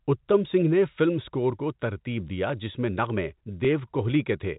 اتم سنگھ نے film score کو ترتیب دیا جس میں نغمے دیو کوہلی کے تھے۔